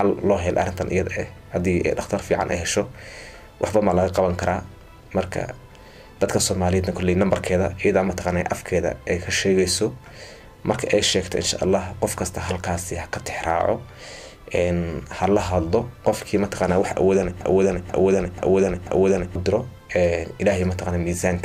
xal loo helo arrintan iyada ah haddii dhakhtar fiican ay hesho waxba maa laga qaban karaa marka dadka soomaaliyeedna kolley nambarkeeda iyada mataqaanay afkeeda ay ka sheegayso marka ay sheegto insha allah qof kasta halkaasi haka ka tixraaco ha la hadlo qofkii mataqaana wax awoodana diro ilaahay mataqaana miisaanka